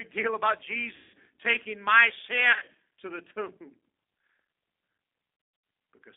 deal about Jesus taking my sin to the tomb? Because